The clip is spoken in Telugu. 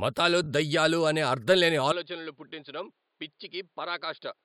మతాలు దయ్యాలు అనే అర్ధంలేని ఆలోచనలు పుట్టించడం పిచ్చికి పరాకాష్ట!